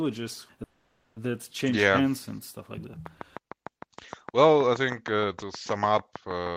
villages that change yeah. hands and stuff like that. Well, I think uh, to sum up uh, what's